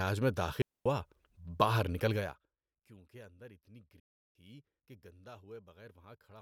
garage میں داخل ہوا، باہر نکل گیا کیونکہ اندر اتنی تھی کہ گندا ہوئے بغیر وہاں کھڑا